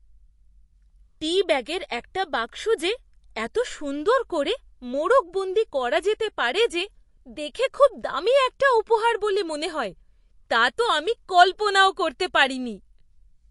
টি ব্যাগের একটা বাক্স যে এত সুন্দর করে মোড়কবন্দী করা যেতে পারে যে দেখে খুব দামি একটা উপহার বলে মনে হয়, তা তো আমি কল্পনাও করতে পারিনি।